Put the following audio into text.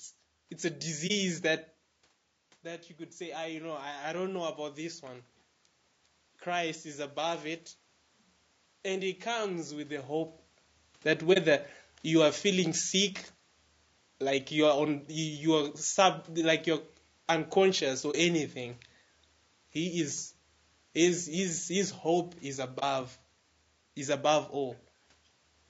it's a disease that that you could say, I you know, I, I don't know about this one. Christ is above it, and he comes with the hope that whether you are feeling sick like you're on you're sub like you're unconscious or anything he is his his his hope is above is above all